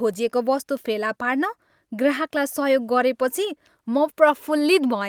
खोजिएको वस्तु फेला पार्न ग्राहकलाई सहयोग गरेपछि, म प्रफुल्लित भएँ।